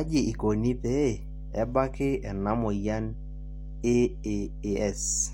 kaji ikoni pee ebaki ena moyian AAAS?